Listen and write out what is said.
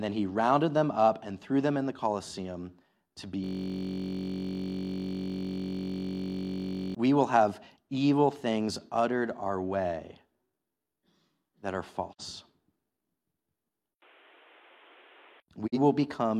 then he rounded them up and threw them in the Colosseum to be We will have evil things uttered our way that are false. We will become